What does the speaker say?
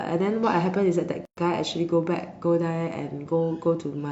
and then what happen is that that guy actually go back go there and go go to my